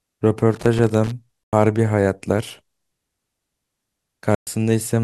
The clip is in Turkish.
Röportaj adam Harbi Hayatlar. Karşısında ise